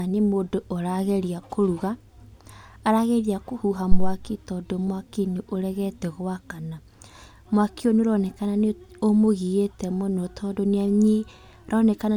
nĩ mũndũ ũrageria kũruga. Arageria kũhuha mwaki tondũ mwaki nĩũregete gwakana. Mwaki ũyũ nĩũronekana nĩũmũgiĩte mũno tondũ nĩanyi, ũronekana